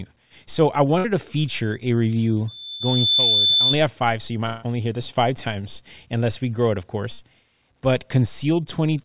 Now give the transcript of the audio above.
you. So I wanted to feature a review going forward. I only have five, so you might only hear this five times, unless we grow it, of course but Concealed